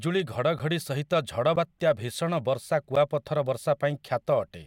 ବିଜୁଳି ଘଡ଼ଘଡ଼ି ସହିତ ଝଡ଼ ବାତ୍ୟା ଭୀଷଣ ବର୍ଷା କୁଆପଥର ବର୍ଷା ପାଇଁ ଖ୍ୟାତ ଅଟେ ।